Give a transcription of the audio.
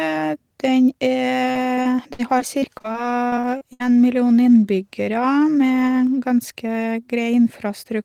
den er Den har cirka en million innbyggere, med ganske grei infrastruktur.